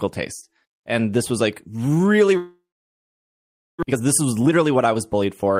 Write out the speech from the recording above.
taste. And this was like really because this was literally what I was bullied for